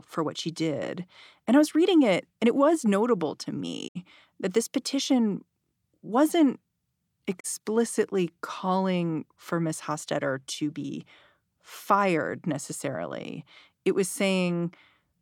for what she did. And I was reading it, and it was notable to me that this petition wasn't explicitly calling for Miss Hostetter to be fired necessarily. It was saying